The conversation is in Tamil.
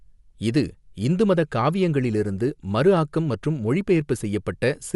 இது இந்து மதக் காவியங்களிலிருந்து மறுஆக்கம் மற்றும் மொழிபெயர்ப்பு செய்யப்பட்ட